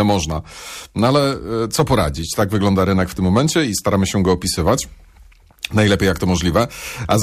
można. No ale e, co poradzić? Tak wygląda rynek w tym momencie i staramy się go opisywać. Najlepiej jak to możliwe. A